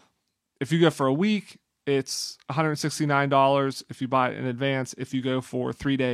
if you go for a week, it's $169 if you buy it in advance. If you go for three days,